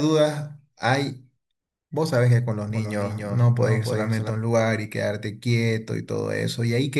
dudas. Hay, vos sabés que con los niños no podés ir solamente a un lugar y quedarte quieto y todo eso. Y ahí